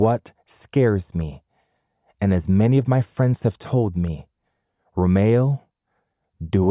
what scares me. And as many of my friends have told me, Romeo, do